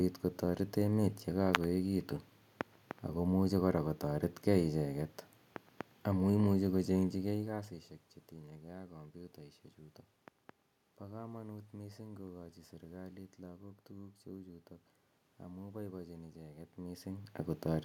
kotaret emet ye kakoekitu ako muchi kora kotaret gei icheget amu imuchi kocheng' chi gei kasishek che tinye gei ak kompitaishechutok. Pa kamanut missing' kokachi lagook serikaliit tuguuk che u chutok amu poipochin icheget missing' ako